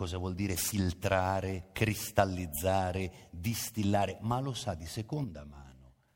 cosa vuol dire filtrare, cristallizzare, distillare, ma lo sa di seconda mano,